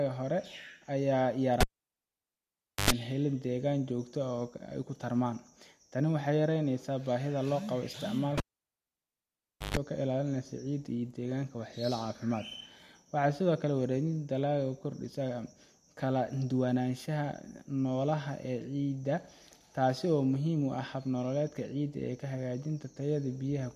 hore ayaa yaraada, helin deegaan joogto ah oo ay ku tarmaan. Tani waxay yareynaysaa baahida loo qabo isticmaalka oo ka ilaalinaysa ciidda iyo deegaanka waxyeello caafimaad. Sidoo kale, wareejinta dalagga waxay kordhisaa kala duwanaanshaha noolaha ee ciidda, taas oo muhiim u ah hab-nololeedka ciidda iyo hagaajinta tayada biyaha